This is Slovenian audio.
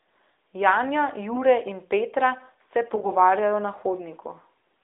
Janja, Jure in Petra se pogovarjajo na hodniku.